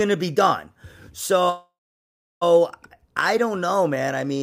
going to be done. So I don't know, man. I mean,